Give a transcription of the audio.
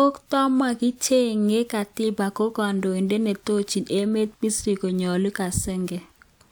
kotko makichecheng katiba ko kandoitet netochin emet Bashir konyalu koshange